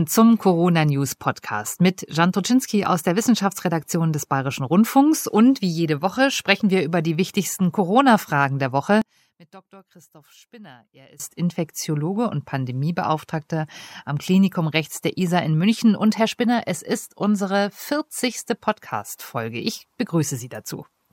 zum Corona News Podcast mit Jan Toczynski aus der Wissenschaftsredaktion des Bayerischen Rundfunks. Und wie jede Woche sprechen wir über die wichtigsten Corona-Fragen der Woche mit Dr. Christoph Spinner. Er ist Infektiologe und Pandemiebeauftragter am Klinikum rechts der ISA in München. Und Herr Spinner, es ist unsere 40. Podcast-Folge. Ich begrüße Sie dazu.